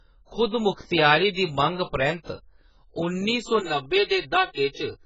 खुदमुखत्यारी दी मंग परैंत्त, उन्नी सौ नब्बै दे द्हाके च